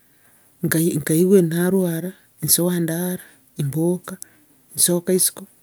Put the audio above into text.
nkai- nkaigwa narwara, nsoa ndara, mboka, nsoka isiko,